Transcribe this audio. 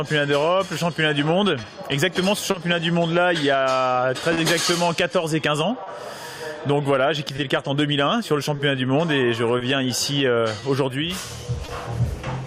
championnat d'Europe, le championnat du monde. Exactement ce championnat du monde là, il y a très exactement 14 et 15 ans. Donc voilà, j'ai quitté le kart en 2001 sur le championnat du monde et je reviens ici euh, aujourd'hui.